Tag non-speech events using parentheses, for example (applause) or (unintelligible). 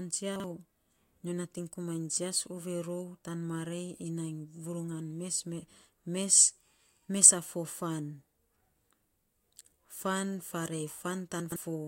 tsiau, nyo natiny komainy jias ovei rou tan marei iny vurungan tana (unintelligible) mes mes a pan, faarei, fan tan fo